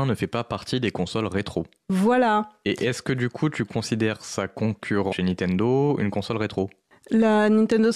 ne fait pas partie des consoles rétro. Voilà. Et est-ce que du coup, tu considères sa concurrente chez Nintendo une console rétro La Nintendo